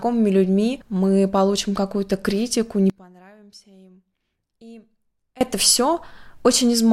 знакомыми людьми мы получим какую-то критику, не это все очень